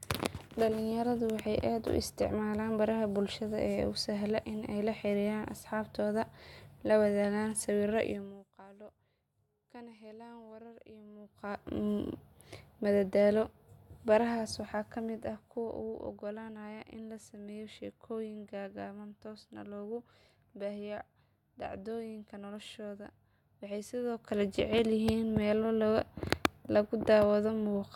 Dhalinyaradu waxay aad u isticmaalaan baraha bulshada ee u sahla inay la xiriiraan asxaabtooda, la wadaagaan sawirro iyo muuqaallo, kana helaan warar iyo madadaalo. Barahaas waxaa ka mid ah kuwa u oggolaanaya in la sameeyo sheekooyin gaaban, toosna loogu baahiyo dhacdooyinka noloshooda. Waxay sidoo kale jecel yihiin meelo lagu daawado